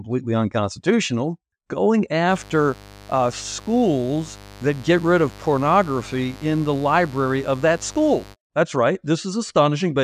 completely unconstitutional, going after uh, schools that get rid of pornography in the library of that school. That's right. This is astonishing,